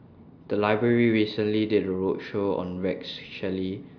The Library recently did A roadshow on Rex Shelley